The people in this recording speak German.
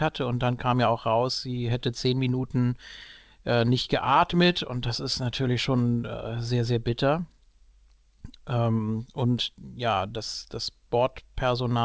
hatte und dann kam ja auch raus, sie hätte zehn Minuten äh, nicht geatmet und das ist natürlich schon äh, sehr, sehr bitter. Ähm, und ja, das, das Bordpersonal